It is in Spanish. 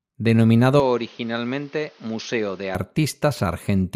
Denominado originalmente Museo de Artistas Argentinos.